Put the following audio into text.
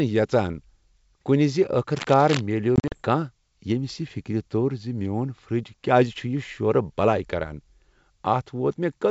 ویژان کُنہ زِ ٲخر کار میلیوو مےٚ کانٛہہ ییٚمس یہ فکر توٚر زِ میون فرج کیاز چُھ یہ شورٕ بلاے کران اتھ ووت مےٚ